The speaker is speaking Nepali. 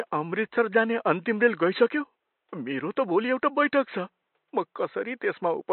अमृतसर जाने अन्तिम रेल गइसक्यो? मेरो त भोलि एउटा बैठक छ, म कसरी त्यसमा